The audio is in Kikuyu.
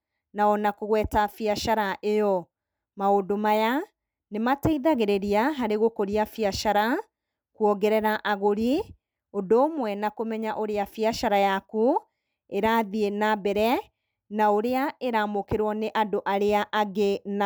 na ona kũgweta biacara ĩyo. Maũndũ maya nĩ mateithagĩrĩria harĩ gũkũria biacara, kũongerera agũri, ũndũ ũmwe na kũmenya ũrĩa biacara yaku irathiĩ na mbere na ũrĩa ĩramukĩrwo nĩ andũ arĩa angĩ na